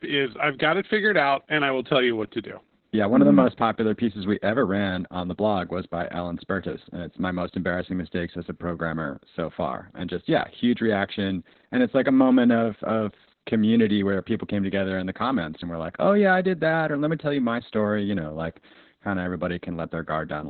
is I've got it figured out and I will tell you what to do. Yeah, one of the most popular pieces we ever ran on the blog was by Ellen Spertus, and it's my most embarrassing mistakes as a programmer so far. And just yeah, huge reaction, and it's like a moment of of community where people came together in the comments and were like, oh, yeah, I did that. Or let me tell you my story. You know, like kind of everybody can let their guard down a